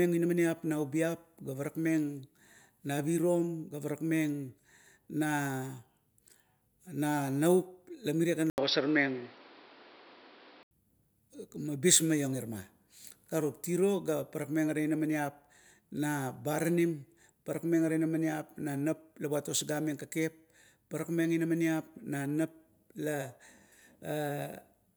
inamaniap nau ubiap ga parakmeng na pirom, parakmeng na na navupla mirie gan la ogasormeng kabismaiong ira ma. Karuk tiro ga parakmeng ara inamaniap na baranim, parakmeng aa inamaniap na nap la osaga meng kekep, parakmeng inamaniap na nap la, a